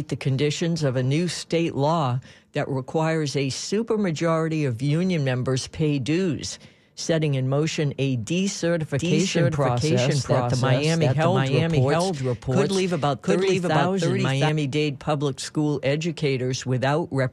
the conditions of a new state law that requires a supermajority of union members pay dues, setting in motion a decertification process that the Miami Herald reports could leave about 30,000 Miami Dade public school educators without